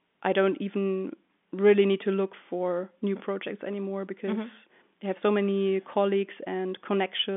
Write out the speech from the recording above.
i don't even really need to look for new projects anymore because mm -hmm. you have so many colleagues and connections